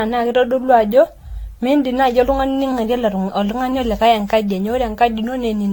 na ketodoluu ajo meidim naajo illtung'ani ning'aree oltung'ani likai enkaadi enoo. Ore nkaadi enoo naa ninoo